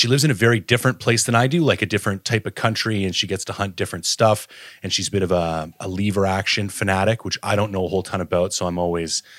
lives in a very different place than I do, like a different type of country, and she gets to hunt different stuff. And she's a bit of a, a lever action fanatic, which I don't know a whole ton about. So I'm always